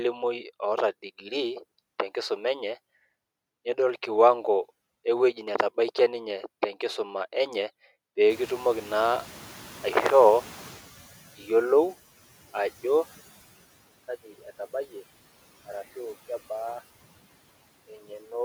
ormwalimui oota degree tenkisuma enye. Nidol kiwang'o ewueji netabaikia ninye tenkisuma enye pee kitumoki naa aishoo iyiolou ajo kaji etabayie arashu kebaa eng'eno